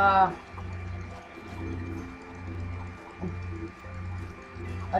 Uh I